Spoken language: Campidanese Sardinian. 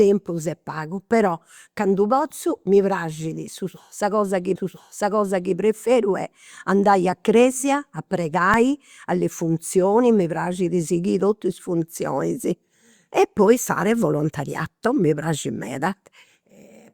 tempus est pagu. Però candu potzu mi praxit. Sa cosa chi preferu est andai a cresia a pregai, alle funzioni, mi praxit a totus is funzionis. E poi fare volontariato, mi praxit meda,